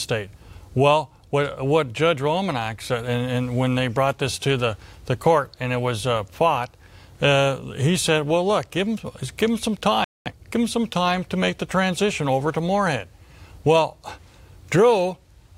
state. Well, what, what Judge Romanick said, and, and, when they brought this to the, the court and it was uh, fought, uh, he said, well, look, give them, give them some time. Give them some time to make the transition over to Moorhead. Well, Drew